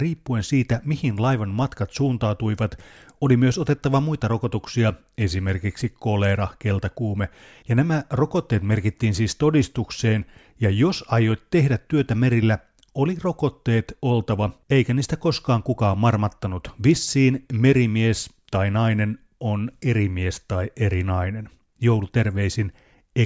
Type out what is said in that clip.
riippuen siitä, mihin laivan matkat suuntautuivat, oli myös otettava muita rokotuksia, esimerkiksi kolera, keltakuume, ja nämä rokotteet merkittiin siis todistukseen, ja jos aioit tehdä työtä merillä, oli rokotteet oltava, eikä niistä koskaan kukaan marmattanut. Vissiin merimies tai nainen on eri mies tai eri nainen. Jouluterveisin